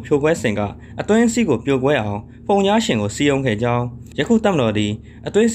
ဖြိုခွဲစဉ်ကအသွင်းစီးကိုပြိုကွဲအောင်ပုံညာရှင်ကိုစီယုံခဲ့ကြောင်းယခုတပ်မတော်သည်အသွင်းစ